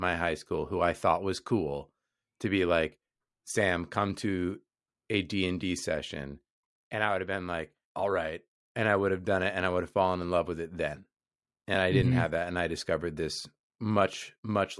my high school who I thought was cool to be like, Sam, come to a D&D session. And I would have been like, all right. And I would have done it and I would have fallen in love with it then. And I didn't mm-hmm. have that. And I discovered this much, much